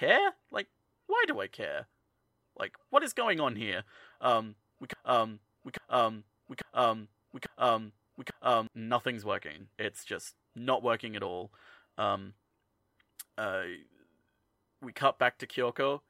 care? Like, why do I care? Like, what is going on here?" Um, we cut nothing's working. It's just not working at all. Um, uh, we cut back to Kyoko.